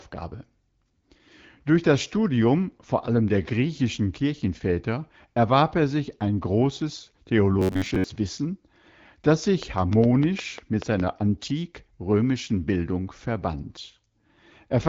Aufgabe. Durch das Studium, vor allem der griechischen Kirchenväter, erwarb er sich ein großes theologisches Wissen, das sich harmonisch mit seiner antik-römischen Bildung verband. Er